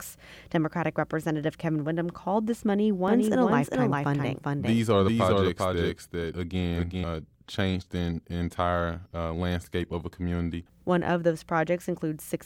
Democratic Representative Kevin Windham called this money once in a lifetime funding these are the projects that, again, uh, changed the entire uh, landscape of a community. One of those projects includes $6